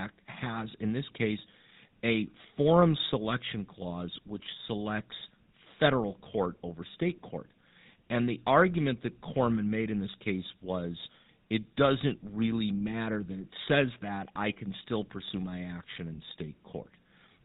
has, in this case, a forum selection clause which selects federal court over state court. And the argument that Korman made in this case was it doesn't really matter that it says that, I can still pursue my action in state court.